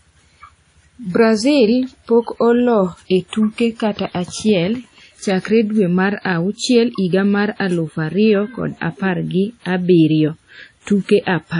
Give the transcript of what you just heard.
Brazil pok olo e tuke kata achiel chakre dwe mar auchiel higa mar aluf ariyo kod apar gi abiriyo, tuke apar